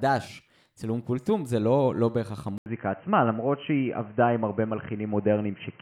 שחדש אצל אום כולתום זה לא, לא בהכרח המוזיקה עצמה, למרות שהיא עבדה עם הרבה מלחינים מודרניים